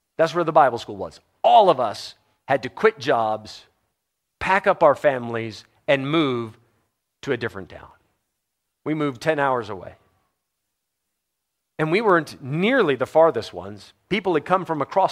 That's where the Bible school was. All of us had to quit jobs, pack up our families, and move to a different town. We moved 10 hours away. And we weren't nearly the farthest ones. People had come from across